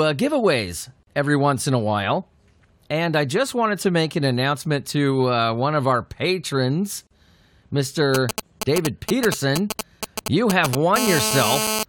uh, giveaways every once in a while. And I just wanted to make an announcement to uh, one of our patrons, Mr. David Peterson. You have won yourself